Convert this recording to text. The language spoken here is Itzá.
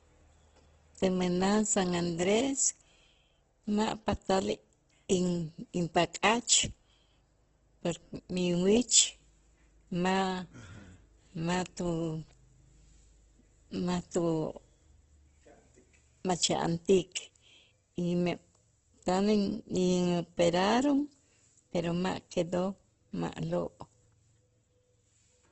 tinmänaj San Andres ma' patal inpäk'ach por mi inwich ma' ma' tu ma' tu ma' cha'antik y me tan in- y operaron ma' quedo ma'lo'.